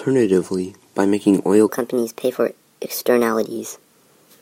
Alternatively, by making oil companies pay for externalities.